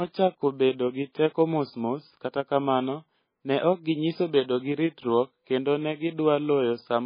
ochako bedo gi teko mos mos, kata kamano, ne ok ginyiso bedo gi ritruok kendo ne gidwa loyo sama